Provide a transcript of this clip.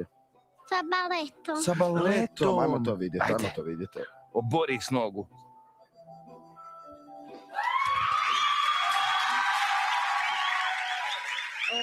Sa baletom. Sa baletom. Ajmo to vidjeti, ajmo to vidjeti. Obori s nogu.